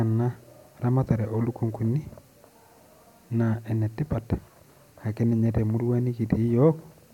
enaramatare olukunguni na enetipat akeeyie temurua nikitii yiok